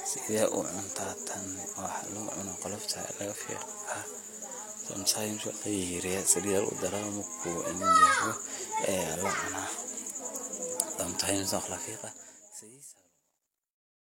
Side u cunta taan waxa locuna golofta lagafigaa, walayaryareya salit aya lagudara aya lacunaa sometimes walafigaa sidhii aya lagucuna